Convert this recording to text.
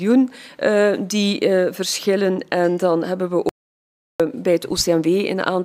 miljoen, eh, die eh, verschillen. En dan hebben we bij het OCMW een